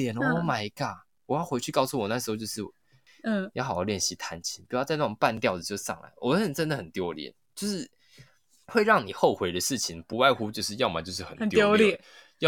脸了！My God，我要回去告诉我那时候就是，嗯，要好好练习弹琴，不要在那种半调子就上来。我认真的很丢脸，就是会让你后悔的事情，不外乎就是要么就是很丢脸，要